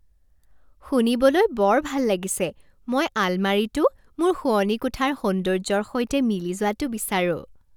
শুনিবলৈ বৰ ভাল লাগিছে! মই আলমাৰীটো মোৰ শোৱনি কোঠাৰ সৌন্দৰ্যৰ সৈতে মিলি যোৱাটো বিচাৰোঁ।